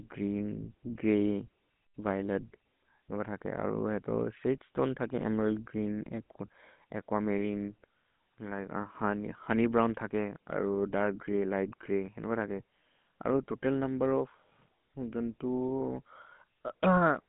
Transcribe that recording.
Green, grey, violet, shade stone थके, emerald green, aquamarine, honey brown थके, dark grey, light grey. अरो total number of जुन्तो